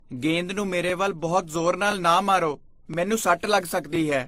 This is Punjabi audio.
ਗੇਂਦ ਨੂੰ ਮੇਰੇ ਵੱਲ ਬਹੁਤ ਜ਼ੋਰ ਨਾਲ ਨਾ ਮਾਰੋ। ਮੈਨੂੰ ਸੱਟ ਲੱਗ ਸਕਦੀ ਹੈ।